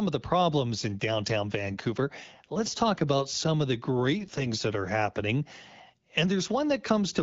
of the problems in downtown Vancouver. Let's talk about some of the great things that are happening. And there's one that comes to